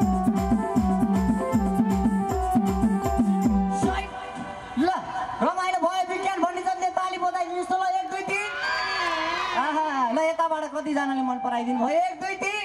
कतिजनाले मन पराइदिनु भयो एक दुई तिन